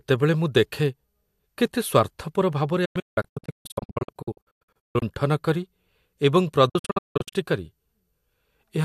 ଯେତେବେଳେ ମୁଁ ଦେଖେ କେତେ ସ୍ୱାର୍ଥପର ଭାବରେ ଆମେ ପ୍ରାକୃତିକ ସମ୍ବଳକୁ ଲୁଣ୍ଠନ କରି ଏବଂ ପ୍ରଦୂଷଣ ସୃଷ୍ଟି କରି